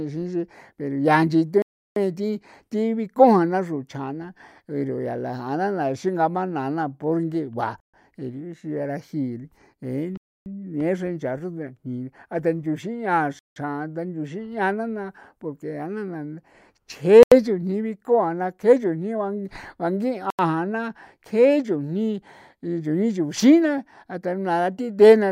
yaa nchetu'en ti biko'an na xro chaa na pero yaa la ja'an na ngigua porque nee xra nchuchete nthenyuxian na'a na porque jana'na che chujni bikon che chujni bangia ja'an kjee chujni chunxi na hasta nuna kee t'ina